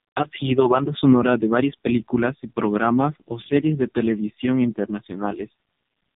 Ha sido banda sonora de varias películas y programas o series de televisión internacionales.